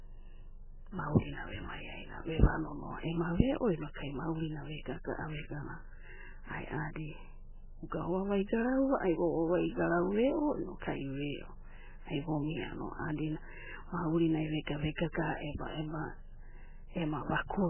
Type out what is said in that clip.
maurina ve maiai na veva nonoa ema ve'o inokuai maurina vegana vega aeadi, ema vovavai garau ai vo vavaigarau, ema ve'o inokai ve'o, ai vomiano a'adina maurina ai vega vegaga'a eba'eba ema vaku